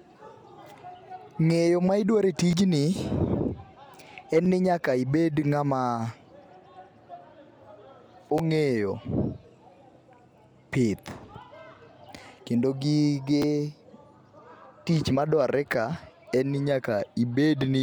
Ng'eyo ma idwaro etijni, en ni nyaka ibed ng'amaaa ong'eyo pith. Kendo gige tich madwarore ka en ni nyaka ibedni